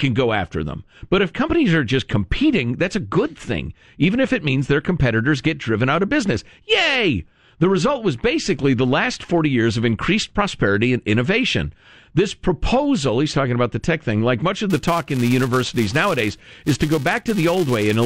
can go after them. But if companies are just competing, that's a good thing, even if it means their competitors get driven out of business. Yay! The result was basically the last 40 years of increased prosperity and innovation. This proposal, he's talking about the tech thing, like much of the talk in the universities nowadays, is to go back to the old way and